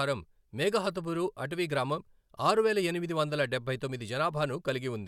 ప్రకారం మేఘహతుబురు అటవీ గ్రామం ఆరువేల ఎనిమిది వందల డబ్బై తొమ్మిది జనాభాను కలిగి ఉంది.